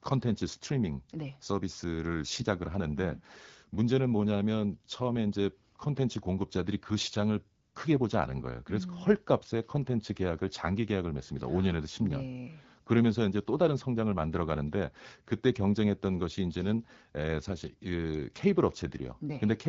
컨텐츠 스트리밍 네. 서비스를 시작을 하는데 음. 문제는 뭐냐면 처음에 이제 컨텐츠 공급자들이 그 시장을 크게 보지 않은 거예요. 그래서 음. 헐값에 컨텐츠 계약을 장기 계약을 맺습니다. 5년에서 아, 10년. 네. 그러면서 이제 또 다른 성장을 만들어 가는데 그때 경쟁했던 것이 이제는 에 사실 그 케이블 업체들이요. 네. 근데